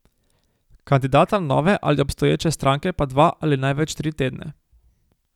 Kandidata nove ali obstoječe stranke pa dva ali največ tri tedne.